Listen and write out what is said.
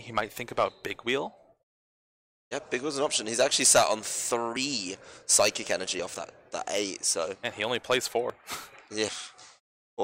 he might think about Big Wheel. Yeah, big was an option. He's actually sat on three psychic energy off that, that eight, so. And he only plays four. yeah.